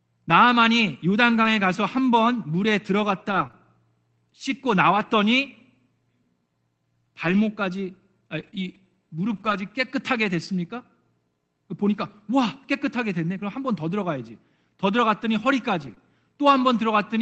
나만이 요단강에 가서 한 번 물에 들어갔다 씻고 나왔더니 발목까지 아니, 이 무릎까지 깨끗하게 됐습니까? 그 보니까 와 깨끗하게 됐네. 그럼 한 번 더 들어가야지. 더 들어갔더니 허리까지 또 한 번 들어갔더니